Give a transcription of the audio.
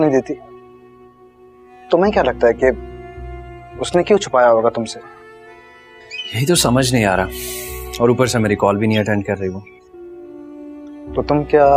देती तुम्हें क्या लगता है कि उसने क्यों छुपाया होगा तुमसे यही तो समझ नहीं आ रहा और ऊपर से मेरी कॉल भी नहीं अटेंड कर रही वो तो तुम क्या